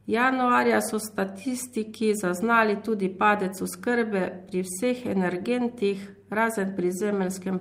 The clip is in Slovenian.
Januarja so statistiki zaznali tudi padec oskrbe pri vseh energentih, razen pri zemeljskemu